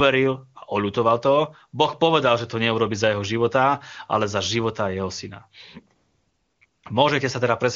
uveril a oľutoval to, Boh povedal, že to neurobi za jeho života, ale za života jeho syna. Môžete sa teda